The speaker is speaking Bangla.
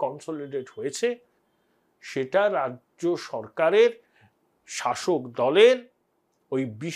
কনসলিডেট হয়েছে সেটা রাজ্য সরকারের শাসক দলের ওই